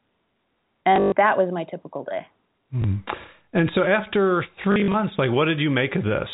And that was my typical day. Mm. And so after three months, like, what did you make of this?